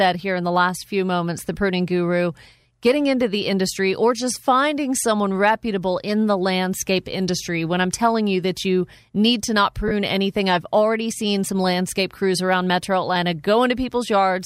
said here in the last few moments, the pruning guru, getting into the industry or just finding someone reputable in the landscape industry when I'm telling you that you need to not prune anything. I've already seen some landscape crews around Metro Atlanta go into people's yards